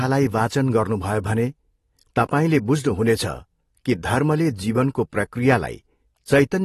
कथालाई वाचन गर्नुभयो भने तपाईँले बुझ्नुहुनेछ कि धर्मले जीवनको प्रक्रियालाई